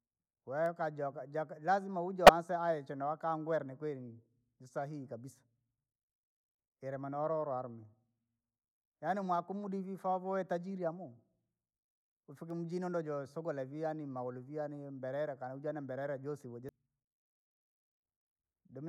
wekajaka jaka jakalazima uje wanseaya chenokangwire nikweri, ni sahihi kabisa, yilima nololo walume. Yaani umwaka umudi ivi faa uvue tajiri yamoo, ufike mujini undojosogola ivi yaani maulu vii ani mbelele kani uje na mbelele josi wujasili, domire